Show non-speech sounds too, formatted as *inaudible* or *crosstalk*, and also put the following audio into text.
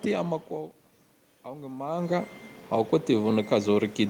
ty *noise* amako *noise* ao: *noise* ao gny Manga, *noise* ao koa ty *noise* voninkazo *noise* Orchidé.